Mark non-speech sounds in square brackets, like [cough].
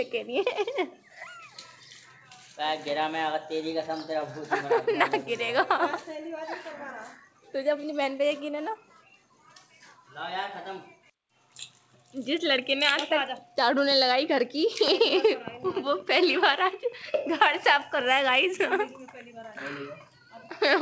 क्या कह रही है गिरा मैं अगर तेरी कसम तेरा [laughs] ना गिरेगा हाँ, तुझे अपनी बहन पे यकीन है ना ला यार खत्म जिस लड़के ने आज तक झाड़ू ने लगाई घर की [laughs] वो पहली बार आज घर साफ कर रहा है गाइस